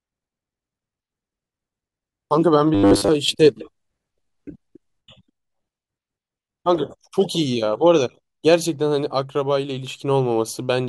Kanka ben bir de mesela işte kanka çok iyi ya. Bu arada gerçekten hani akraba ile ilişkin olmaması bence